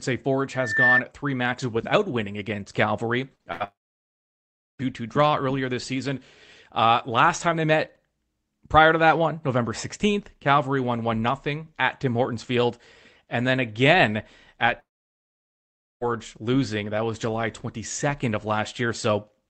say, Forge has gone three matches without winning against Cavalry. Uh, 2 2 draw earlier this season. Uh, last time they met, prior to that one, November 16th, Cavalry won 1 0 at Tim Hortons Field. And then again, at Forge losing. That was July 22nd of last year. So